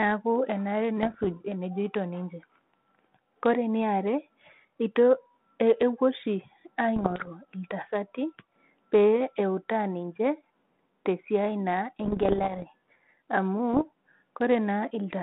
neaku enare nesuj enejoitp ninche. Kore neare etu, epuo oshi aing'oru iltasati pee eutaa ninche te siai naa engelare amuu kore naa